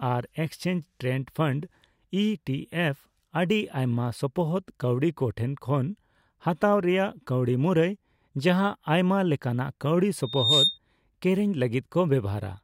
ᱟᱨ exchange traded fund (E T F) ᱟᱹᱰᱤ ᱟᱭᱢᱟ ᱥᱚᱯᱚᱦᱚᱫ ᱠᱟᱹᱣᱰᱤ ᱠᱚᱴᱷᱮᱱ ᱠᱷᱚᱱ ᱦᱟᱛᱟᱣ ᱨᱮᱭᱟᱜ ᱠᱟᱹᱣᱰᱤ ᱢᱩᱨᱟᱹᱭ, ᱡᱟᱦᱟ ᱟᱭᱢᱟ ᱞᱮᱠᱟᱱᱟᱜ ᱠᱟᱹᱣᱰᱤ ᱥᱚᱯᱚᱦᱚᱫ ᱠᱮᱨᱮᱧ ᱞᱟᱹᱜᱤᱫ ᱠᱚ ᱵᱮᱣᱦᱟᱨᱟ ᱾